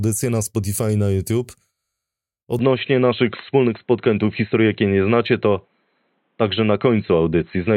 audycje na Spotify i na YouTube. Odnośnie naszych wspólnych spotkań tu w historii, jakie nie znacie, to także na końcu audycji